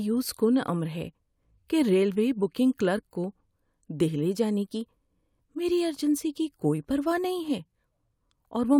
مایوس کن امر ہے کہ ریلوے بکنگ کلرک کو دہلی جانے کی میری ارجنسی کی کوئی پرواہ نہیں ہے اور وہ